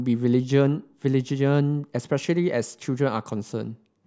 be vigilant vigilant especially as children are concerned